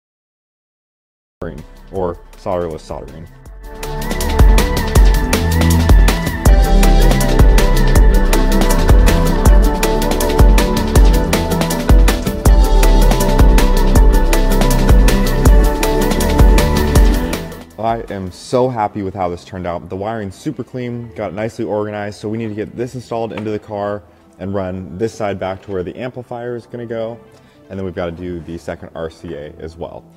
soldering or solderless soldering. I am so happy with how this turned out. The wiring's super clean, got it nicely organized, so we need to get this installed into the car and run this side back to where the amplifier is gonna go. And then we've gotta do the second RCA as well.